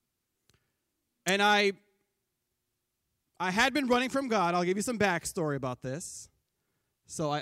And I I had been running from God. I'll give you some backstory about this. So I,